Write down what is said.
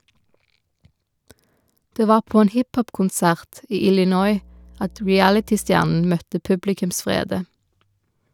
Det var på en hiphop-konsert i Illinois at realitystjernen møtte publikums vrede.